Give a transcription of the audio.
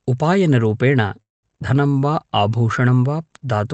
उपायनरूपेण धनं वा आभूषणं वा दातुं